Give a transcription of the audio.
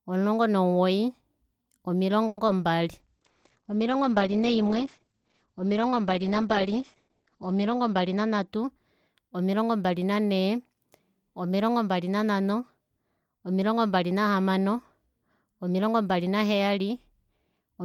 omulongo nomugoyi omilongo mbali omilongo mbali naimwe omilongo mbali nambali omilongo mbali nanhatu omilongo mbali nanhee omilongo mbali nanhano omilongo mbali nahamano omilongo mbali naheyali